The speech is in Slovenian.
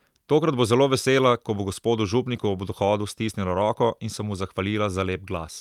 Tokrat bo zelo vesela, ko bo gospodu župniku ob odhodu stisnila roko in se mu zahvalila za lep glas.